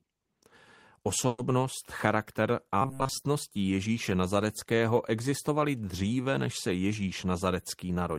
Osobnost, charakter a vlastnosti Ježíše Nazareckého existovaly dříve, než se Ježíš Nazarecký narodil.